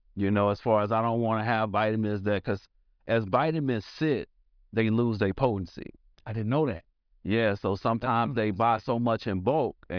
You know, as far as I don't want to have vitamins that, because as vitamins sit, they lose their potency. I didn't know that. Yeah, so sometimes they buy so much in bulk and